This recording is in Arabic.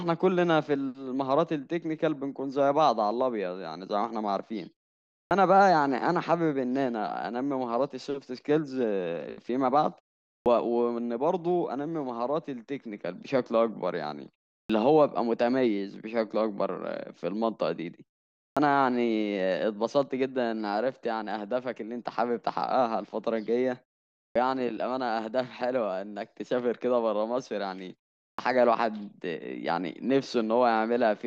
احنا كلنا في المهارات التكنيكال بنكون زي بعض على الابيض يعني زي ما احنا ما عارفين فانا بقى يعني انا حابب ان انا انمي مهاراتي السوفت سكيلز فيما بعد وان برضو انمي مهاراتي التكنيكال بشكل اكبر يعني اللي هو ابقى متميز بشكل اكبر آه، في المنطقه دي دي فانا يعني آه، اتبسطت جدا ان عرفت يعني اهدافك اللي انت حابب تحققها الفتره الجايه ويعني الامانه اهداف حلوه انك تسافر كده بره مصر يعني حاجة الواحد يعني نفسه ان هو يعملها